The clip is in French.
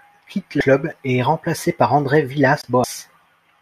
quitte le club et est remplacé par André Villas-Boas.